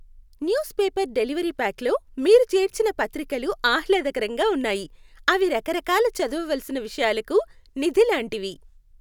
News paper delivery ప్యాక్లో మీరు చేర్చిన పత్రికలు ఆహ్లాదకరంగా ఉన్నాయి. అవి రకరకాల చదువవలసిన విషయాలకు నిధి లాంటివి.